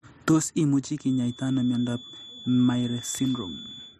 Tos imuchi kinyaita ano miondop Myhre syndrome